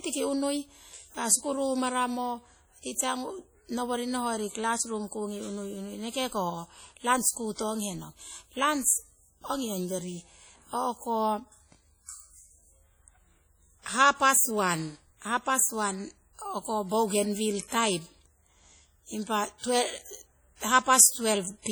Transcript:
unui sukurumaramo noworino hoyori classroom kugi eneke ko ho lunch kutonghenong. Lunch ongi ongyori hapas one bougainville time impih hapas twelve